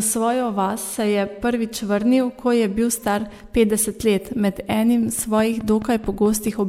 svojo vas se je prvič vrnil, ko je bil star petdeset let, med enim svojih dokaj pogostih